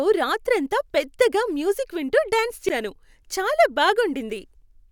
రాత్రంతా పెద్దగా మ్యూజిక్ వింటూ డ్యాన్స్ చేశాను. చాలా బాగుండింది.